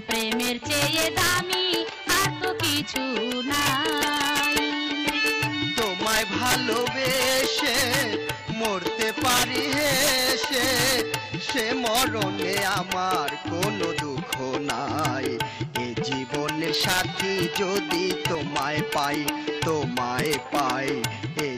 প্রেমের চেয়ে দামি আর তো কিছু নাই তোমায় ভালোবেসে মরতে পারি হেসে সে মরণে আমার কোনো দুঃখ নাই এ জীবনের সাথী যদি তোমায় পাই তোমায় পাই এ